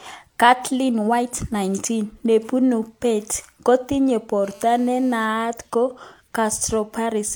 Caitlin White,19, nebunu perth, kotinye borto ne naat ko gastroparesis